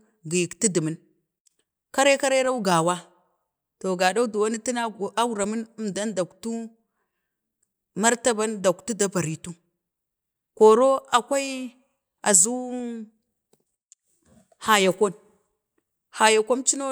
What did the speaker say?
giyi tidimin kare, karera wu gawa to gadon duwo na tuna, auramin əmɗan daktu martaban daktu da baretu, koro, akwai a zuu, hayakwan, hayakwan cuno